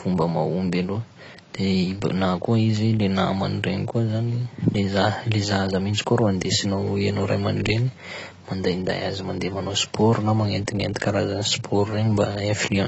fomba mahomby aloha, de ib- na koa izy le namany regny koa zany, ezahy le zaza mitsy koa ro andesinao enao ray aman-dreny mandainday azy mandeha manao sport na magnentignenty karazany sport regny mba influencé